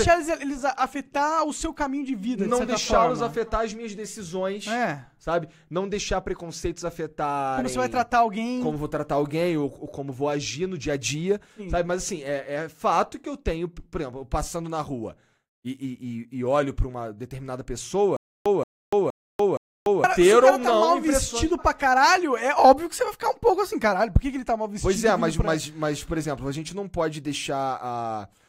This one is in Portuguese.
deixar pre... eles, eles afetar o seu caminho de vida, de Não deixá-los afetar as minhas decisões. É. Sabe? Não deixar preconceitos afetar. Como você vai tratar alguém. Como vou tratar alguém, ou, ou como vou agir no dia a dia. Sim. Sabe? Mas assim, é, é, fato que eu tenho, por exemplo, passando na rua e, e, e olho para uma determinada pessoa, cara, ter ou não. Se o cara tá mal vestido pra caralho, é óbvio que você vai ficar um pouco assim, caralho. Por que, que ele tá mal vestido? Pois é, mas, mas, mas, por exemplo, a gente não pode deixar a. Uh